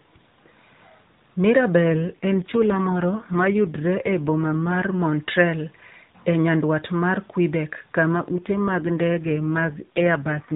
Mirabel en chula moro ma yudore e boma mar Montreal, e nyandwat mar Quebec kama ute mag ndege mag Airbus